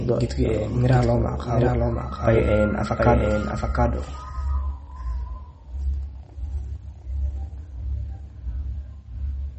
muqdah keetka meeraha lawa magaca qaboh een avocado